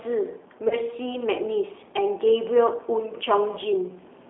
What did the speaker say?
Zi Mercy Mcneice and Gabriel Oon Chong Jin